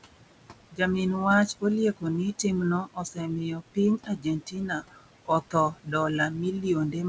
Jamin wach olieko ni timno osemiyo piny Argentina otho dola milionde